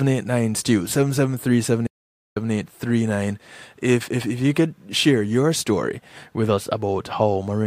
eight nine stew seven seven three seven seven eight three nine. if, if if you could share your story with us about how